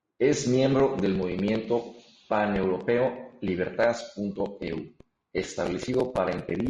Es miembro del movimiento paneuropeo Libertas.eu, establecido para impedir